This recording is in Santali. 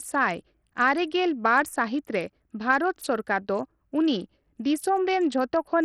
ᱥᱟᱭ ᱟᱨᱮᱜᱮᱞ ᱵᱟᱨ ᱥᱟᱹᱦᱤᱛ ᱨᱮ ᱵᱷᱟᱨᱚᱛ ᱥᱚᱨᱠᱟᱨ ᱫᱚ ᱩᱱᱤ ᱫᱚᱥᱚᱢ ᱨᱮᱱ ᱡᱷᱚᱛᱚ ᱠᱷᱚᱱ